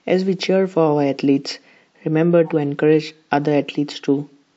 as we cheer for our athletes remember to encourage other athletes too